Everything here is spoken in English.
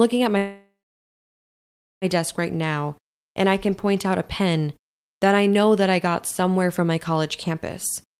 looking at my desk right now and I can point out a pen that I know that I got somewhere from my college campus.